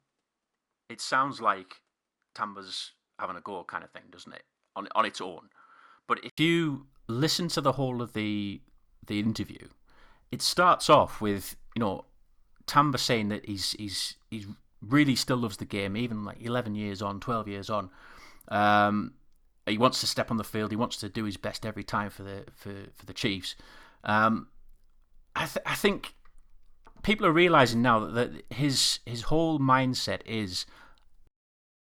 it sounds like Tamba's having a go kind of thing, doesn't it? On on its own, but if you listen to the whole of the the interview, it starts off with you know Tamba saying that he's he's he's really still loves the game, even like 11 years on, 12 years on. Um, he wants to step on the field. He wants to do his best every time for the for, for the Chiefs. Um, I th- I think people are realizing now that, that his his whole mindset is